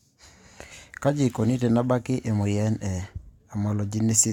Kaji eikoni tenebaki emoyian e amelogenesis